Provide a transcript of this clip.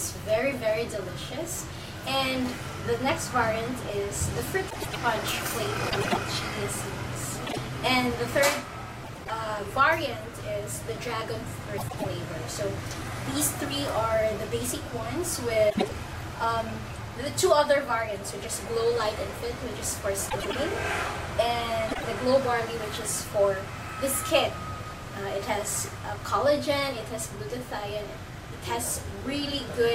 very very delicious. And the next variant is the fruit punch flavor which is nice. And the third uh, variant is the dragon fruit flavor. So these three are the basic ones with um, the two other variants, which is Glow Light and Fit, which is for slimming, and the Glow Barley, which is for the skin. Uh, it has uh, collagen, it has glutathione, it has really good